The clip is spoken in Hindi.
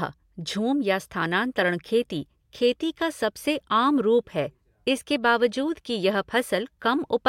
झूम या स्थानांतरण खेती, खेती का सबसे आम रूप है इसके बावूद कि यह फसल कम उपज